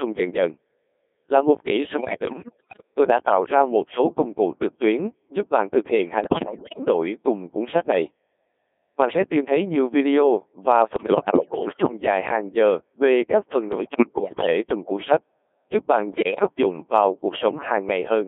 sung dần dần là một kỹ sư máy tính tôi đã tạo ra một số công cụ trực tuyến giúp bạn thực hiện hành trình biến đổi cùng cuốn sách này bạn sẽ tìm thấy nhiều video và phần đào tạo bổ sung dài hàng giờ về các phần nội dung cụ thể trong cuốn sách giúp bạn dễ áp dụng vào cuộc sống hàng ngày hơn